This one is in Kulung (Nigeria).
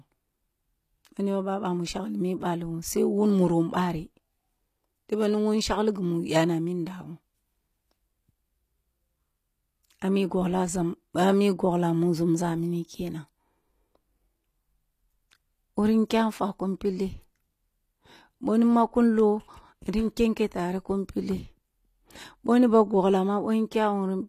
noi ba banu shagli mi bal wun sai wun mumwum bari, tebeh niwun shagli gimi yamimi a mi goglah zama a mi goglah mi zumza mini kenan wurin kya fwa kin pilleh boh ni makkun loh yirin kyan ke tereh kun pilleh boh m goglah